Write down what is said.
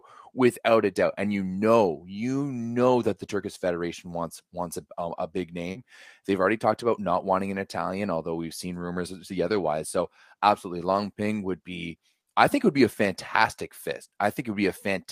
without a doubt, and you know, you know that the Turkish Federation wants wants a, a big name. They've already talked about not wanting an Italian, although we've seen rumors the otherwise. So absolutely, Lang Ping would be. I think it would be a fantastic fit. I think it would be a